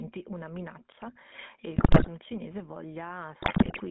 una minaccia e il governo cinese voglia sostituirsi